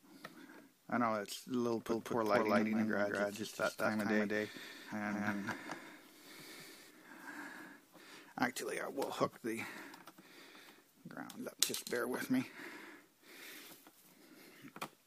I know it's a little bit poor lighting in my garage, it's just that time of day. And actually I will hook the ground up, just bear with me.